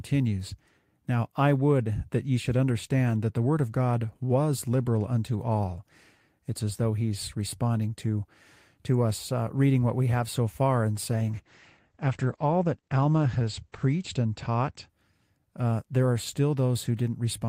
continues now, I would that ye should understand that the Word of God was liberal unto all. It's as though he's responding to, to us uh, reading what we have so far and saying, after all that Alma has preached and taught, uh, there are still those who didn't respond